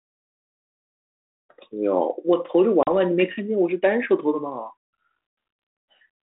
有，我投着玩玩，你没看见我是单手投的吗？